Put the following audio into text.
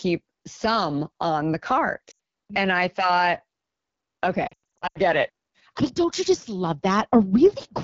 keep some on the cart. And mm-hmm. I thought, okay, I get it. I mean, don't you just love that? A really